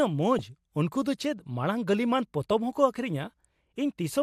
ᱢᱚᱸᱡ ! ᱩᱱᱠᱩ ᱫᱚ ᱪᱮᱫ ᱢᱟᱲᱟᱝ ᱜᱟᱹᱞᱤᱢᱟᱜ ᱯᱚᱛᱚᱵ ᱦᱚᱠᱚ ᱟᱹᱠᱷᱨᱤᱧᱟ ᱾ ᱤᱧ ᱛᱤᱥᱦᱚ